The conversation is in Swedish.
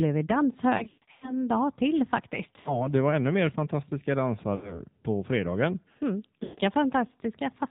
blev vi danshöga en dag till faktiskt. det var ännu mer fantastiska dansare på fredagen. Mm, lika fantastiska, fast